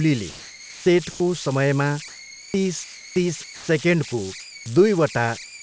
टोलीले सेटको समयमा तिस, तिस सेकेन्डको दुईवटा